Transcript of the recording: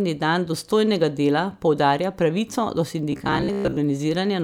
dan dostojnega dela poudarja pravico do sindikalnega organiziranja